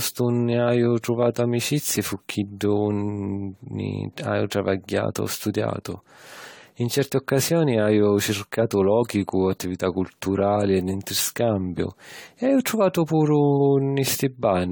postu unni haju truvatu amicizi fu chiddu unni haju travagghiatu o studiatu. ‘N certi occasioni haju circatu lochi cu attività culturali e d’interscambiu, e haju truvatu puru nni sti banni